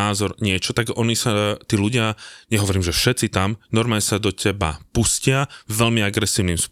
názor, niečo, tak oni sa, tí ľudia, nehovorím, že všetci tam, normálne sa do teba pustia veľmi agresívnym